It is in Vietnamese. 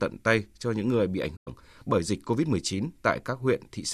tận tay cho những người bị ảnh bởi dịch COVID-19 tại các huyện, thị xã,